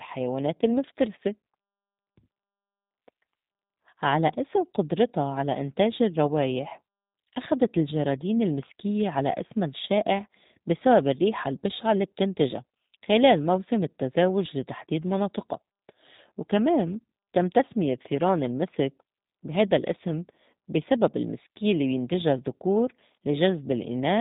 الحيوانات المفترسة. على إسم قُدرتا على إنتاج الرّوايح أخدت الجرادين المسكيّة على إسما الشّائع بي سبب الرّيحة البشعة لي بتنتجا خِلال موسم التّزاوج لتحديد مناطقا. وكمان تم تسمية ثيران المِسِك بي هيدا الأسِم بي سبب المسكيّة الّي بينتجا الذّكور لجذب الإناث